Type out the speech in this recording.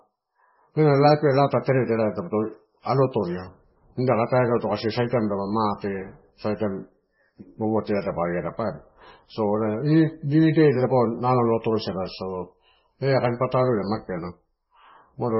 en life en laa ta tereda dapoto alo atoria nida ka atai edato saitaim dapa mate sai taim boboa tialai dapa ari adapa, aiba. So, ela ini day umano nanaulo atorosada, so eh kain patalo ia mageala. Umado